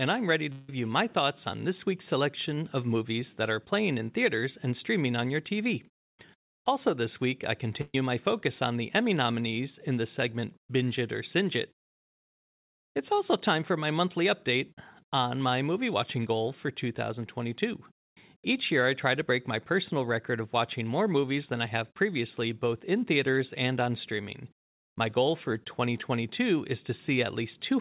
and I'm ready to give you my thoughts on this week's selection of movies that are playing in theaters and streaming on your TV. Also, this week, I continue my focus on the Emmy nominees in the segment Binge It or Singe It. It's also time for my monthly update on my movie watching goal for 2022. Each year, I try to break my personal record of watching more movies than I have previously, both in theaters and on streaming. My goal for 2022 is to see at least